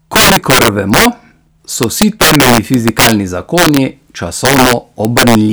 Kolikor vemo, so vsi temeljni fizikalni zakoni časovno obrnljivi.